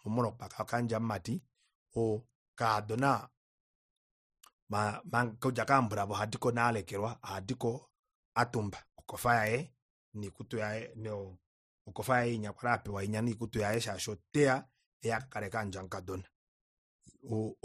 moo molomakaya okaandja mumati oo kaadona okudja kaambulavo ohadiko nee alekelwa ohadiko atumba okofa yaye noikutu yaye no okofa yaye inya kwali apewa noikutu yaye shaashi oteya euye akakale kaandja mukadona oo